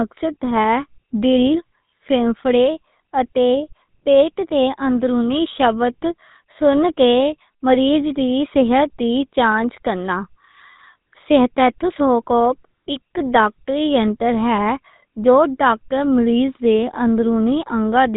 مقصد دل، پھپھڑے اتے پیٹ دے اندرونی آواز سن کے مریض دی صحت دی جانچ کرنا ہے۔ سٹیٹھوسکوپ اک داکتری انسٹرومنٹ ہے جو ڈاکٹر مریض دے اندرونی انگاں